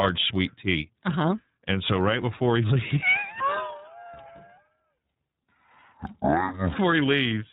large sweet tea. Uh huh. And so right before he leaves, right before he leaves,